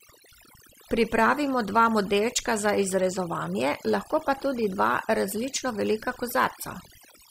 Pripravimo dva modelčka za izrezovanje, lahko tudi dva različno velika kozarca.